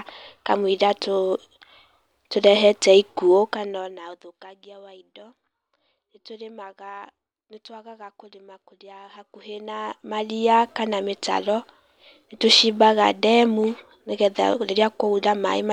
kamũira tũ tũrehete ikũo kana ona ũthũkangia wa indo, nĩtũrĩmaga nĩtwagaga kũrĩma kũrĩa hakuhĩ na maria kana mĩtaro nĩtũcimbaga ndemu, nĩgetha rĩrĩa kwaura maĩ